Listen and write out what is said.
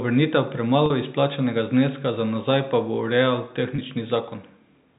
Povrnitev premalo izplačanega zneska za nazaj pa bo urejal tehnični zakon.